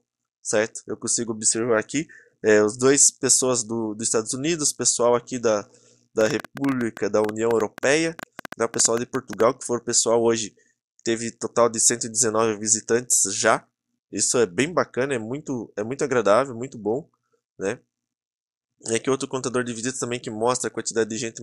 certo? Eu consigo observar aqui é, os dois pessoas do, dos Estados Unidos, pessoal aqui da, da República da União Europeia, né, o pessoal de Portugal, que foram pessoal hoje, teve total de 119 visitantes já. Isso é bem bacana, é muito, é muito agradável, muito bom, né? E aqui outro contador de visitas também que mostra a quantidade de gente,